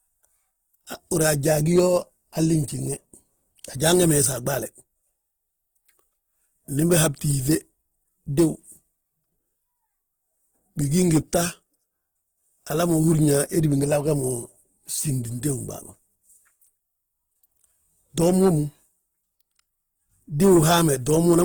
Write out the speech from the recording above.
ajaa gí yo hali fnjiŋne, ajaa nge meesa a ɓaale. Ndi bihabti yíŧe, tíw, bigí ngi bta, hala húrin yaa héde bingi laga mo fsíŋiņ tíwm bàa ma. Toom wommu, tíw uhaame unanwi yogura toom, unanwi